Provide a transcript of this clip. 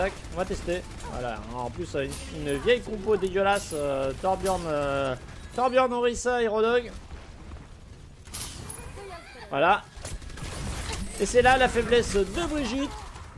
on va tester. Voilà, en plus, euh, une, vieille compo dégueulasse, Torbjorn, Torbjorn et Rodog voilà. Et c'est là la faiblesse de Brigitte,